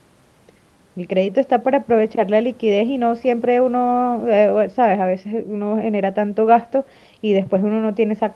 El crédito está para aprovechar la liquidez y no siempre uno, eh, o- sabes, a veces uno genera tanto gasto y después uno no tiene esa